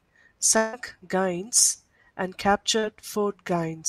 sank "Gaines", and captured Fort Gaines.